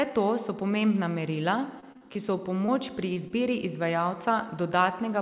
to so pomembna merila, ki so v pomoč pri izbiri izvajalca dodatnega